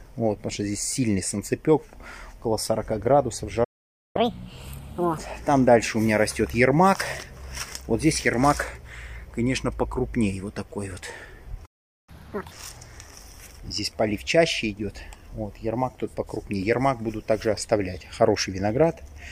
Вот, потому что здесь сильный солнцепек, около 40 градусов жары. Вот. Там дальше у меня растет ермак. Вот здесь ермак, конечно, покрупнее. Вот такой вот. Вот. Здесь полив чаще идет. Вот, ермак тут покрупнее. Ермак буду также оставлять. Хороший виноград.